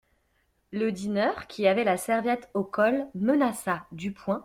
Le dîneur qui avait la serviette au col menaça, du poing,